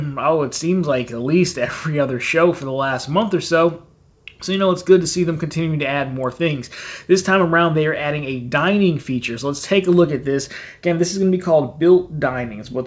oh, it seems like at least every other show for the last month or so. So, you know, it's good to see them continuing to add more things. This time around, they are adding a dining feature. So, let's take a look at this. Again, this is going to be called Bilt Dining, is what